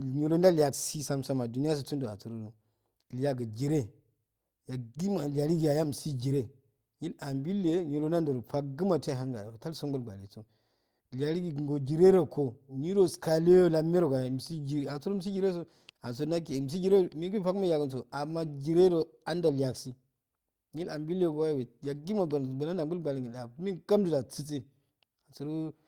niro ndal yagusu tsam tsam ah dunyiaso sundo asurosu ilygu jire yagima ilyali gi ayah misu jiro nuil ambilyye niro ndau dudo faguma tehehun aah taltsongol gwaneso ilyalugi jirerenko nirol skkayo lamyerogo migu jire lamycocoenge yageh asuro migu jire meguyo fa gua iya gunggo amma jire anddal ilyagugi nyil ambbille gowayeh yeggima gol bulan ndiwangol golgwanengu amehe nngamddu atsutse asuro